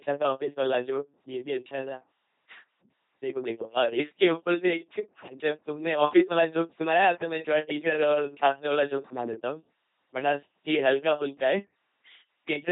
अच्छा था ऑफिस वाला जोक ये भी अच्छा था देखो देखो अ, इसके ऊपर से एक छ- जब तुमने ऑफिस वाला जोक सुनाया तो मैं थोड़ा टीचर और छात्र वाला जोक सुना देता हूँ बड़ा ही हल्का फुल्का टीचर